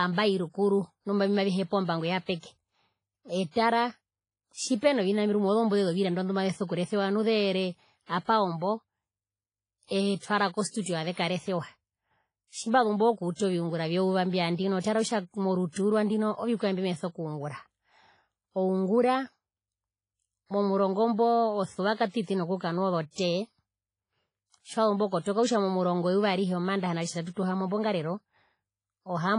ambai rukuru nu mbimavihepa ombango yapeke etara tjipena ovina rumwe ozombuze zovirandwa ndumazeso kuresewa nu zeere apaombo etwara kostudio azekaresewa tjimbazumbo ookuta oviungura vyeyuva imbi vyandino etara kutja morutuu rwandino ovikwae mbimeso kungura oungura momurongo mbo osuva katiti nokukanwa ozo tee tjiwazumba okotoka okutja momurongo weyuva arihe omandaha na ritjatatu tuhaama ombongarero, ohamaa